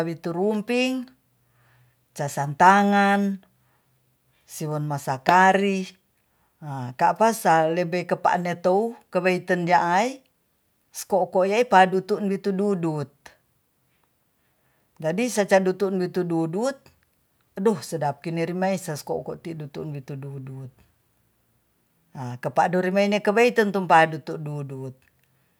turumpi casan tangan sion masa kari a kapasa lebe kepaenetou keweiten na ai sko-sko yei padu tunbi tu dudut jadi sacanbitu tududut adu sedap kinerimae saskouko tidu un tidu tidudut a keparo kepeinetumiten kumpado tu dudut